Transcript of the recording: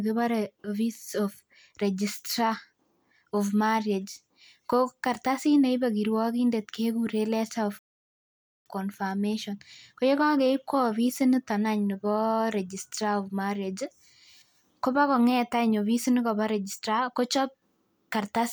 nekibore registrar of marriage letter of confirmation ko yekokeib kwo office of registrar koboko ng'et eny ofisit nebo registrar kochob kartasit